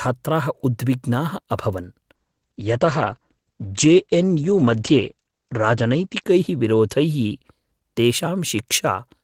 छात्राः उद्विग्नाः अभवन् यतः जे.एन्.यू. मध्ये राजनैतिकैः विरोधैः तेषां शिक्षा